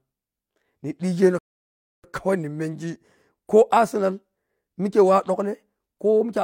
ni ɗhigeno kawai nimengi ko arsenal mike wa ɗhulle ko mike